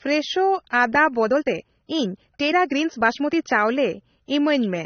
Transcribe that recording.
ᱯᱷᱨᱮᱥᱳ ᱟᱫᱟ ᱵᱚᱫᱚᱞ ᱛᱮ, ᱤᱧ ᱴᱮᱨᱟ ᱜᱨᱤᱱᱥ ᱵᱟᱥᱢᱚᱛᱤ ᱪᱟᱣᱞᱮ ᱤᱢᱟᱹᱧ ᱢᱮ